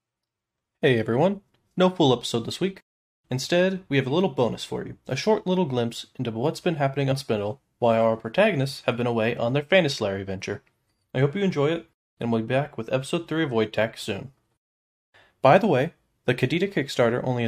Hey everyone, no full episode this week. Instead, we have a little bonus for you a short little glimpse into what's been happening on Spindle while our protagonists have been away on their Fantaslary adventure. I hope you enjoy it, and we'll be back with episode 3 of Void Tech soon. By the way, the Qadida Kickstarter only